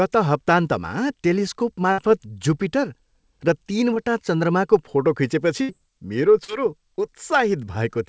गत हप्ताहन्तमा टेलिस्कोपमार्फत जुपिटर र तिनवटा चन्द्रमाको फोटो खिचेपछि मेरो छोरो उत्साहित भएको